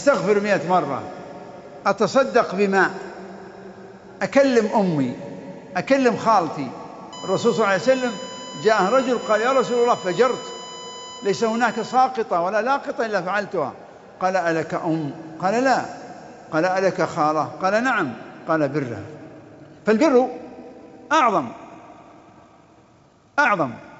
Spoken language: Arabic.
أستغفر مئة مرة أتصدق بماء أكلم أمي أكلم خالتي الرسول صلى الله عليه وسلم جاءه رجل قال يا رسول الله فجرت ليس هناك ساقطة ولا لاقطة إلا فعلتها قال ألك أم قال لا قال ألك خالة قال نعم قال بره فالبر أعظم أعظم